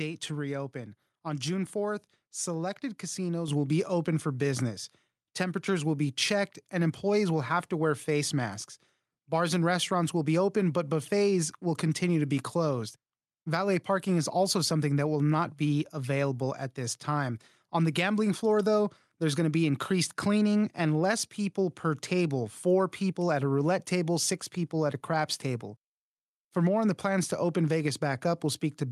date to reopen. On June 4th, selected casinos will be open for business. Temperatures will be checked, and employees will have to wear face masks. Bars and restaurants will be open, but buffets will continue to be closed. Valet parking is also something that will not be available at this time. On the gambling floor, though, there's going to be increased cleaning and less people per table four people at a roulette table, six people at a craps table. For more on the plans to open Vegas back up, we'll speak to